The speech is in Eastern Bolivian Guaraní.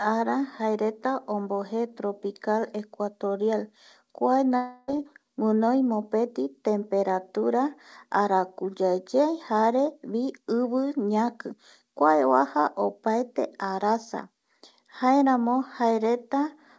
ara jaereta ombojee tropical ecuatorial kua guinoi mopeti temperatura arakuyeye jarevi ivi ñaki kua oaja opaete arasa jaeramo jaereta